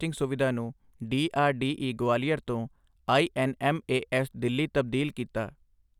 ਸੁਵਿਧਾ ਨੂੰ ਡੀਆਰਡੀਈ ਗਵਾਲੀਅਰ ਤੋਂ ਆਈਐੱਨਐੱਮਏਐੱਸ ਦਿੱਲੀ ਤਬਦੀਲ ਕੀਤਾ